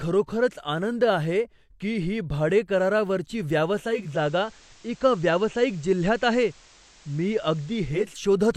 खरोखरच आनंद आहे की ही भाडेकरारावरची व्यावसायिक जागा एका व्यावसायिक जिल्ह्यात आहे. मी अगदी हेच शोधत